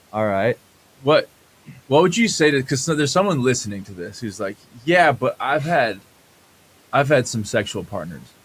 All right. What what would you say to? Because there's someone listening to this who's like, yeah, but I've had, I've had some sexual partners,